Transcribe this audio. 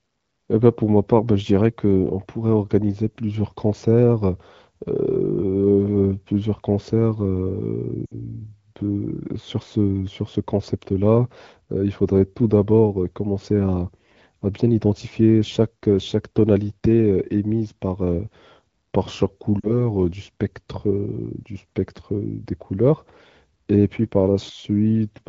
Eh ben, pour ma part, ben, je dirais qu'on pourrait organiser plusieurs concerts, euh, plusieurs concerts euh, de- sur ce, sur ce concept-là. Euh, il faudrait tout d'abord euh, commencer à, à bien identifier chaque, euh, chaque tonalité euh, émise par, euh, par chaque couleur euh, du spectre, euh, du spectre euh, des couleurs. Et puis par la suite,